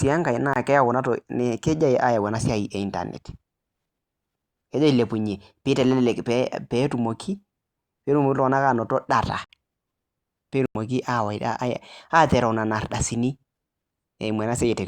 sii enkai naa ore ena siai naa keji ayau eba siai eitanet kegira ailepunyie pee eitelelek peyie etumoki, peetumoki iltunganak aanoto data peetumoki awaita, aatereu nena ardasini. Eimu nena siai